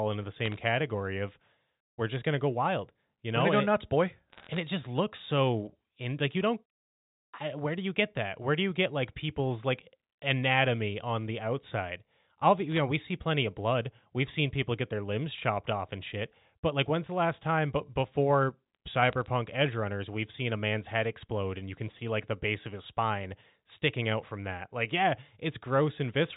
into the same category of we're just gonna go wild. You know, go nuts, boy. And it just looks so in like you don't. I, where do you get that? Where do you get like people's like anatomy on the outside? I'll you know we see plenty of blood. We've seen people get their limbs chopped off and shit. But like, when's the last time? But before cyberpunk Edgerunners we've seen a man's head explode and you can see like the base of his spine sticking out from that like yeah it's gross and visceral